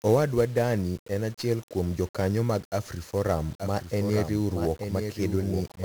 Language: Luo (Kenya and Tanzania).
Owadwa Dani eni achiel kuom jokaniyo mag Afriforum, ma eni riwruok ma kedo ni